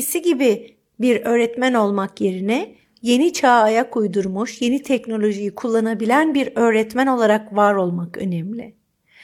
gibi bir öğretmen olmak yerine yeni çağa ayak uydurmuş, yeni teknolojiyi kullanabilen bir öğretmen olarak var olmak önemli.